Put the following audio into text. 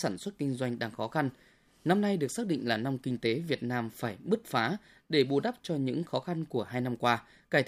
sản xuất kinh doanh đang khó khăn. Năm nay được xác định là năm kinh tế Việt Nam phải bứt phá để bù đắp cho những khó khăn của hai năm qua. Cải